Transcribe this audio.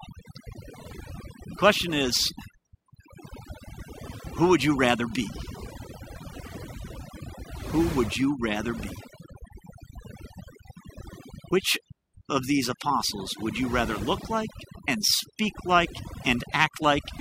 The question is who would you rather be? Who would you rather be? Which of these apostles would you rather look like and speak like and act like